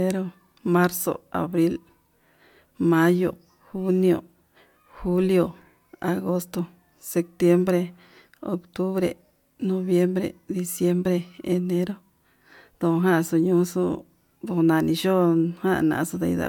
marzo, abril, mayo, junio, julio, agosto, septiembre, octubre, noviembre, diciembre, enero, ndojaxuu ñuxuu ndojani yo'o